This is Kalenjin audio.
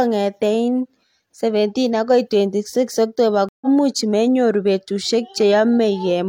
kong'etei 17 akoi 26 Oktoba komuch menyoru petushek cheyomei", kimwa.